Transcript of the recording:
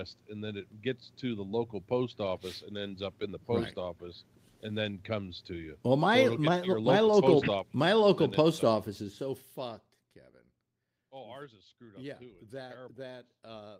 and then it gets to the local post office, and ends up in the post right. office, and then comes to you. Well, my so my, local my local post office, my local post office is so fucked, Kevin. Oh, ours is screwed up yeah, too. It's that terrible. that uh,